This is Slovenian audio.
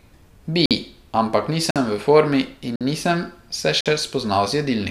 Bi, ampak nisem v formi in nisem se še spoznal z jedilnikom.